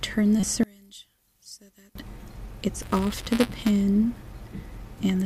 Turn the syringe so that it's off to the pin and the